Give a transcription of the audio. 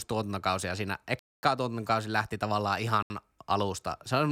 tuotantokausi ja siinä eka tuotantokausi lähti tavallaan ihan alusta. Se on